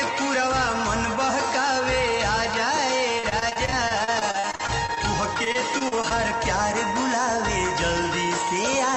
मन बहकावे आ जाए राजा तुहके तू हर प्यार बुलावे जल्दी से आ